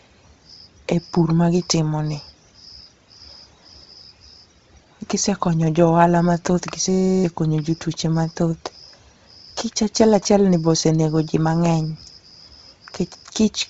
e pur magitimoni, gisekonyo johala mathoth gisekonyo jo twoche mathoth, kich achiel achiel be osenego ji mangeny, nikech kich